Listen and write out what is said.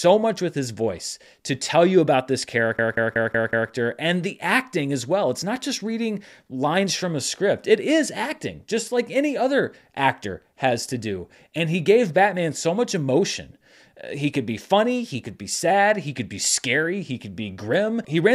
much with his voice to tell you about this character. And the acting is well. It's not just reading lines from a script, it is acting, just like any other actor has to do. And he gave Batman so much emotion. Uh, he could be funny, he could be sad, he could be scary, he could be grim. He ran